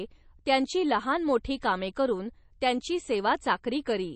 त्यांची लहानमोठी कामे करून त्यांची सेवाचाकरी करी.